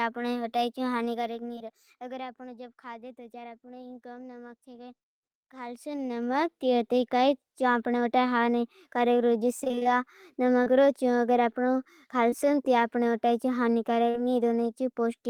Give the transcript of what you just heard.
अपने हितै की हान नही होती। अगर अपने जब खाच। तो कर अपने ही कम नमक खाएं। घलसुन, नमक का हानिकारक जो सेद नमक है। अगर आपन खालसन तो अपने हितै से हानिकारक नही रहा पोष्टिक